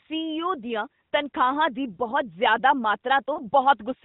CEO ਦੀਆਂ ਤਨਖਾਹਾਂ ਦੀ ਬਹੁਤ ਜ਼ਿਆਦਾ ਮਾਤਰਾ ਤੋਂ ਬਹੁਤ ਗੁੱਸੇ